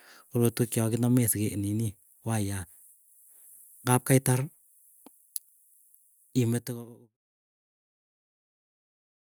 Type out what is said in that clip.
korotwek chakiname sike nini wayat. Ngap kaitar imete kopir asista ko konyor asista